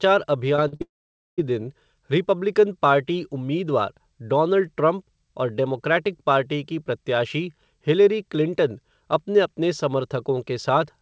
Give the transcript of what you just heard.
प्रचार अभियान दिन, रिपब्लिकन पार्टी उम्मीदवार, डोनल्ड ट्रंप और डेमोक्रेटिक पार्टी की प्रत्याशी, हिलेरी क्लिंटन, अपने-अपने समर्थकों के साथ